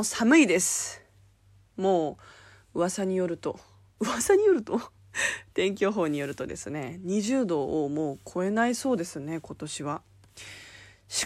寒いです。も う、噂によると、噂によると天気予報によるとですね、20度をもう超えないそうですね、今年は。し